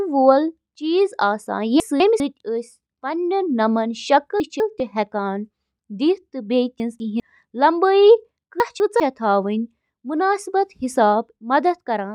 چھِ